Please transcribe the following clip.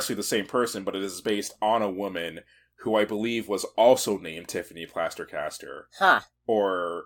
the same person, but it is based on a woman who I believe was also named Tiffany Plastercaster. Huh. Or